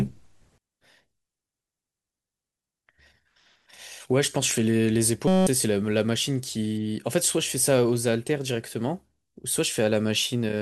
Ouais, je pense que je fais les, les épaules, sais, c'est la, la machine qui... En fait, soit je fais ça aux haltères directement, ou soit je fais à la machine...